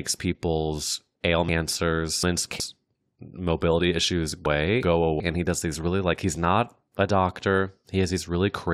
makes people's ailments, cancers, mobility issues go away. And he does these really like, he's not a doctor. He has these really